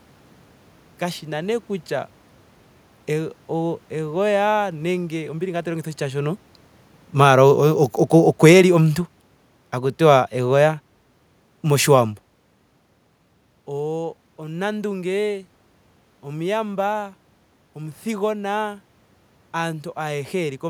Kashina nee kutya e- o- o egoya. nenge. ombili ngaa tandi longitha oshitya shono. maara oko- oko eli omuntu haku tiwa egoya moshiwambo. O- omunandunge. omuyamba. omuthigona. aantu ayehe yeli